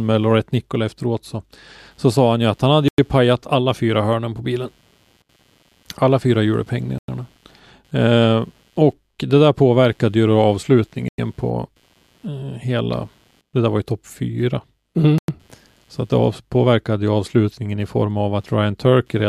med Lorette Nicole efteråt så, så sa han ju att han hade ju pajat alla fyra hörnen på bilen. Alla fyra hjulupphängningarna. Eh, det där påverkade ju då avslutningen på eh, hela, det där var ju topp fyra. Mm. Så att det av, påverkade ju avslutningen i form av att Ryan Turk